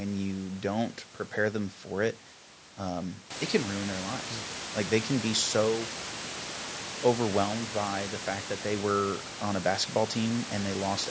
you don't prepare them for it, um, it can ruin their lives. Mm. Like they can be so overwhelmed by the fact that they were on a basketball team and they lost